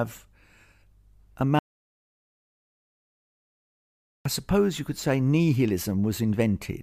a man suppose you could say nihilism was invented.